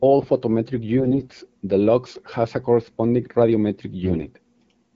all photometric units, the lux has a corresponding "radiometric" unit.